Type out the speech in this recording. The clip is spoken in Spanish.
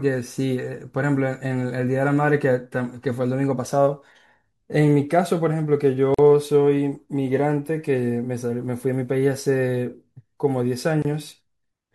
porque sí, eh, por ejemplo, en, en el Día de la Madre que, tam- que fue el domingo pasado, en mi caso, por ejemplo, que yo soy migrante, que me, sal- me fui a mi país hace como diez años,